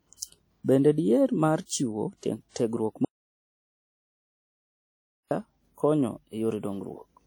Bende diher mar chiwo tiegruok konyo eyore dongruok ?